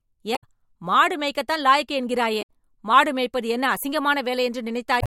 மாடு மேய்க்கத்தான் லாயக்கு என்கிறாயே.. மாடு மேய்ப்பது என்ன அசிங்கமான வேலையென்று நினைத்தாயோ?